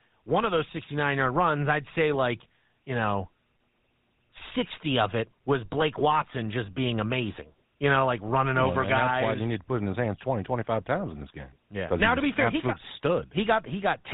one of those 69 yard runs, I'd say like, you know, 60 of it was Blake Watson just being amazing you know, like running well, over guys. That's why you need to put in his hands 20, 25 times in this game. Yeah. Now to be fair, he got stood. He got he got